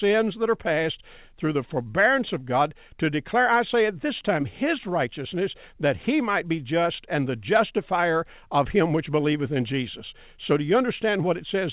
sins that are past through the forbearance of God, to declare, I say at this time, his righteousness, that he might be just and the justifier of him which believeth in Jesus. So, do you understand what it says